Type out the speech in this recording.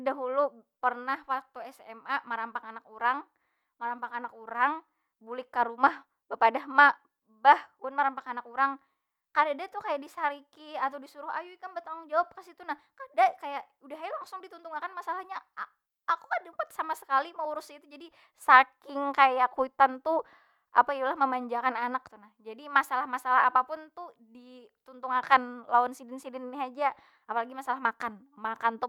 dahulu, pernah waktu sma marampang anak urang. Marampang anak urang, bulik ka rumah bepadah, ma bah ulun merampang anak uran. Kadada tu kaya disariki, atau disuruh ayu ikam batanggung jawab ka situ nah, kada. Kaya udah ai langsung dituntung akan masalahnya. aku kada umpat sama sakali maurusi itu. Jadi saking kaya kuitan tu apa yu lah? Mamanjakan anak tu nah. Jadi masalah- masalah apa pun tu dituntung akan lawan sidin- sidin ini haja. Apalagi masalah makan, makan tu